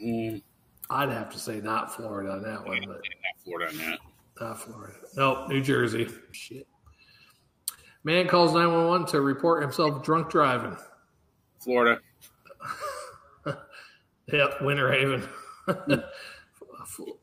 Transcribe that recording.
Mm. I'd have to say not Florida on that one. but not Florida on that. Not Florida. Nope, New Jersey. Shit. Man calls 911 to report himself drunk driving. Florida. yep, Winter Haven. Hmm